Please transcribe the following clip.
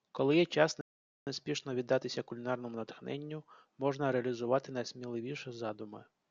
Коли є час неспішно віддатися кулінарному натхненню, можна реалізувати найсміливіші задуми.